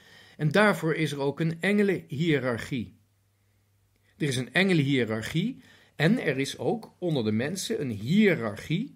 En daarvoor is er ook een engelenhiërarchie. Er is een engelenhiërarchie en er is ook onder de mensen een hiërarchie